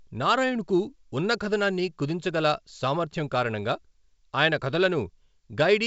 నారాయణ్కు ఉన్న కథనాన్ని కుదించగల సామర్థ్యం కారణంగా ఆయన కథలను గై డి